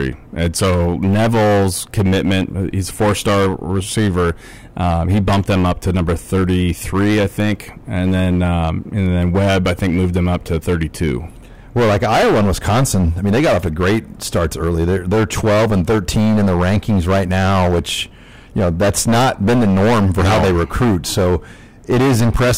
And so Neville's commitment, he's a four star receiver. Um, he bumped them up to number 33, I think, and then um, and then Webb, I think, moved them up to 32. Where like Iowa and Wisconsin, I mean, they got off to great starts early. They're they're 12 and 13 in the rankings right now, which you know that's not been the norm for no. how they recruit. So it is impressive